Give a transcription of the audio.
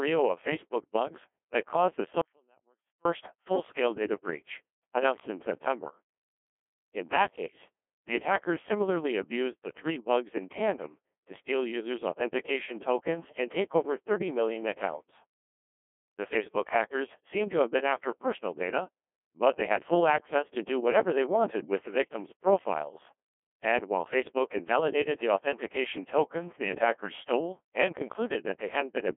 trio of Facebook bugs that caused the social first full scale data breach, announced in September. In that case, the attackers similarly abused the three bugs in tandem to steal users' authentication tokens and take over 30 million accounts. The Facebook hackers seem to have been after personal data, but they had full access to do whatever they wanted with the victims' profiles. And while Facebook invalidated the authentication tokens the attackers stole and concluded that they hadn't been